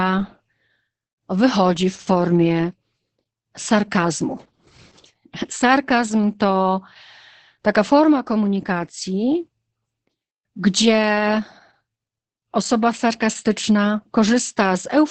wychodzi w formie sarkazmu. Sarkazm to taka forma komunikacji, gdzie osoba sarkastyczna korzysta z